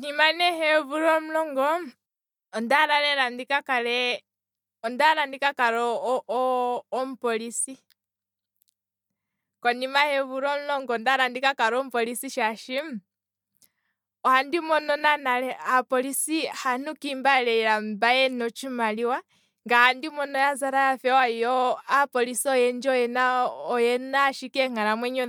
Konima nee yeemvula dhili omulongo, ondaala ndika kale omupolisi, konima heemvula omulongo ondaala ndika kale omupolisi shaashi ohandi mono aapolisi haantu kiimba lela mba yena otshimaliwa, ngaye ohandi mono yazala yafewa yo oyendji oyena eenkalamwenyo